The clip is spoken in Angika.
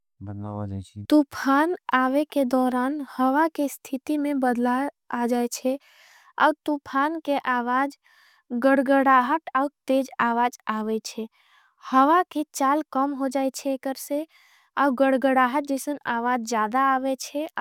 तुफान आवे के दोरान हवा के स्थिती में बदला आजाएचे आव। तुफान के आवाज गडडड़ाहट आव तेज़ आवाज आवेचे हवा। की चाल कम होजाएचे करसे आव गडड़ाहट जिसन आवाज। जदा आवेचे